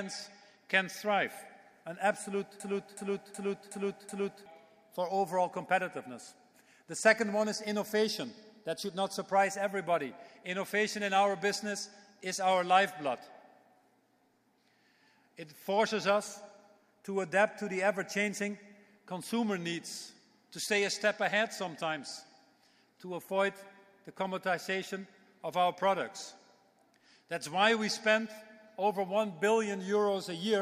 brands can thrive, an absolute for overall competitiveness. The second one is innovation. That should not surprise everybody. Innovation in our business is our lifeblood. It forces us to adapt to the ever changing consumer needs, to stay a step ahead sometimes to avoid the commoditization of our products. That's why we spend over 1 billion euros a year